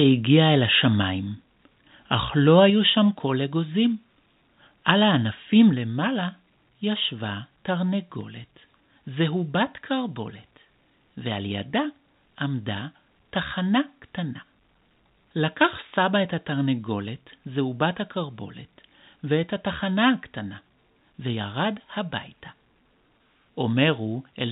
שהגיע אל השמיים. אך לא היו שם כל אגוזים. על הענפים למעלה ישבה תרנגולת, זהובת קרבולת, ועל ידה עמדה תחנה קטנה. לקח סבא את התרנגולת, זהובת הקרבולת, ואת התחנה הקטנה, וירד הביתה. אומר הוא אל